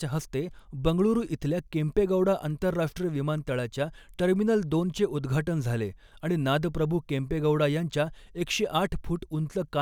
हस्ते बंगळुरू इथल्या केंपेगौडा आंतरराष्ट्रीय विमानतळाच्या टर्मिनल दोनचे उदघाटन झाले आणि नादप्रभू केम्पेगौड़ा यांच्या एकशे आठ फुट उंच